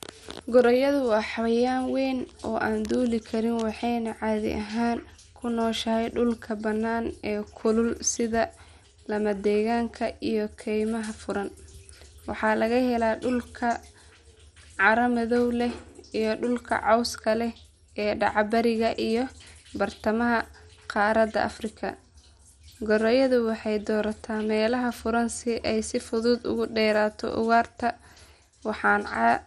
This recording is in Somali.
Goraydu waa xayawaan weyn oo aan duuli karin waxayna caadi ahaan ku nooshahay dhulka bannaan ee kulul sida lamadegaanka iyo keymaha furan. Waxaa laga helaa dhulalka carro madow leh iyo dhulka cawska leh ee dhaca bariga iyo bartamaha qaaradda afrika. Goraydu waxay doorataa meelaha furan si ay si fudud uga dheeraato ugaarta